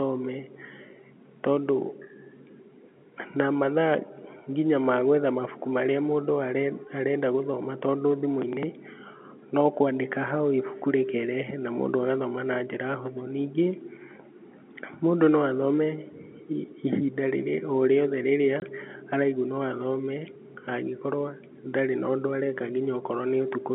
athome. Tondũ, na mathaa nginya ma gwetha mabuku marĩa mũndũ are arenda gũthoma tondũ thimũ-inĩ, no kwandĩka hau ibuku rĩkerehe na mũndũ agathoma na njĩra hũthũ ningĩ, mũndũ no athome ihinda rĩrĩa o rĩothe araigua no athome na angĩkorwo ndarĩ na ũndũ areka ngina angĩkorwo nĩ ũtukũ